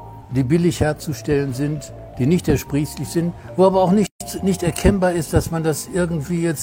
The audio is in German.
die billig herzustellen sind, die nicht ersprießlich sind, wo aber auch nicht, nicht erkennbar ist, dass man das irgendwie jetzt